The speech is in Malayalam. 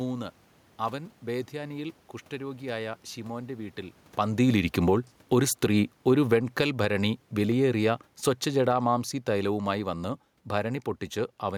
മൂന്ന്, അവൻ ബേഥാന്യയിൽ കുഷ്ഠരോഗിയായ ശിമോന്റെ വീട്ടിൽ പന്തിയിൽ ഇരിക്കുമ്പോൾ ഒരു സ്ത്രീ ഒരു വെൺകൽഭരണി വിലയേറിയ സ്വച്ഛജടാമാംസി തൈലവുമായി വന്നു ഭരണി പൊട്ടിച്ചു